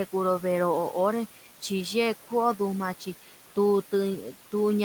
ndukuru venrú ho onre chiye'e konduu, machi kutu tuña